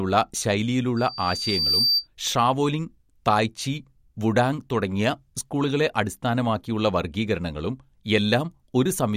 ശൈലിയിലുള്ള ആശയങ്ങളും Shaolin, tai chi, Wudang തുടങ്ങിയ സ്‌കൂളുകളെ അടിസ്ഥാനമാക്കിയുള്ള വർഗ്ഗീകരണങ്ങളും എല്ലാം ഒരു